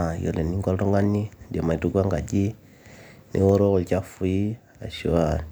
yiolo eninko oltung'ani indim aitukuo enkaji niworoo ilchafui ashua